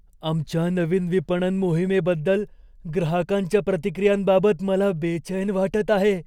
आमच्या नवीन विपणन मोहिमेबद्दल ग्राहकांच्या प्रतिक्रियांबाबत मला बैचेन वाटत आहे.